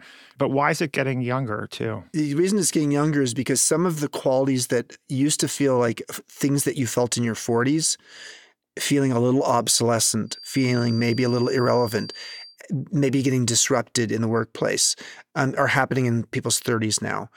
But why is it getting younger too? The reason it's getting younger is because some of the qualities that used to feel like things that you felt in your forties, feeling a little obsolescent, feeling maybe a little irrelevant, maybe getting disrupted in the workplace um, are happening in people's 30s now.